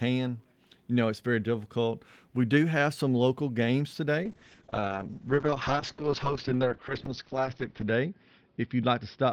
can. You know, it's very difficult. We do have some local games today. Uh, Riverdale High School is hosting their Christmas Classic today. If you'd like to stop